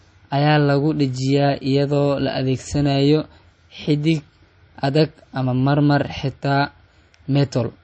ayaa lagu dhejiyaa iyadoo la adeegsanayo xadhig adag ama marmar xitaa metal